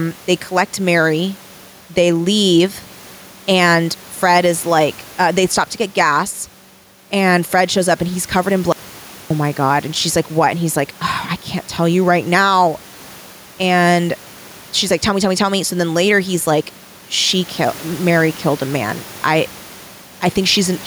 they collect mary they leave and Fred is like, uh, they stop to get gas, and Fred shows up and he's covered in blood, oh my god, and she's like, what? And he's like, oh, I can't tell you right now, and she's like, tell me, tell me, tell me. So then later he's like, she killed Mary killed a man. I, I think she's in,